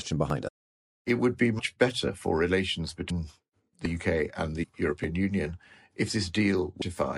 question behind It would be much better for relations between the UK and the European Union if this deal ratified,